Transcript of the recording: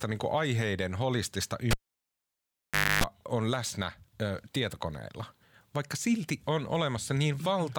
niin aiheiden holistista on läsnä ö, tietokoneilla. Vaikka silti on olemassa niin valtava